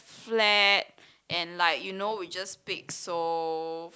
flat and like you know you just speak so